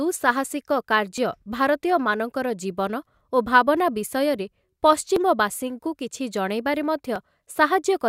ଦୁଃସାହସିକ କାର୍ଯ୍ୟ ଭାରତୀୟମାନଙ୍କର ଜୀବନ ଓ ଭାବନା ବିଷୟରେ ପଶ୍ଚିମବାସୀଙ୍କୁ କିଛି ଜଣେଇବାରେ ମଧ୍ୟ ସାହାଯ୍ୟ